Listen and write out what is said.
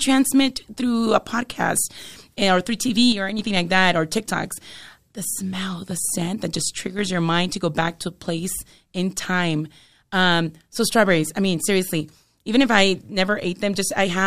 transmit through a podcast eh, or through TV or anything like that or TikToks. The smell, the scent that just triggers your mind to go back to a place in time. Um, so strawberries. I mean, seriously, even if I never ate them, just I have